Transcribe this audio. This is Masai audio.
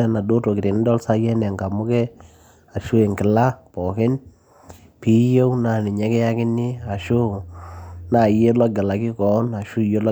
enaduo toki tenidol sai enaa enkamuke ashu enkila pookin piiyieu naa ninye kiyakini ashu naa iyie logelaki koon ashu iyie